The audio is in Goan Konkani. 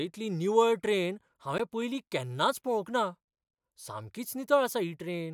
इतली निवळ ट्रेन हांवें पयलीं केन्नाच पळोवंक ना! सामकीच नितळ आसा ही ट्रेन!